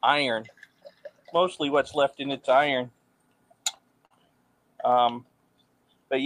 iron. Mostly what's left in it's iron. Um, but